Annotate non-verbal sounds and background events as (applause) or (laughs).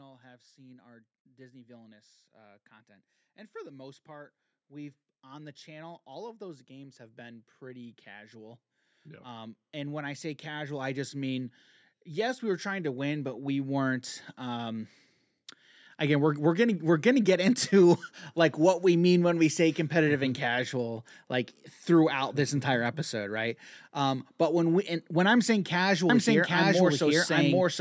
have seen our Disney villainous uh, content, and for the most part, we've on the channel, all of those games have been pretty casual. Yeah. Um, and when I say casual, I just mean yes, we were trying to win, but we weren't. Um, again, we're we're gonna we're gonna get into (laughs) like what we mean when we say competitive and casual, like throughout this entire episode, right? Um, but when we and when I'm saying casual here, I'm more so saying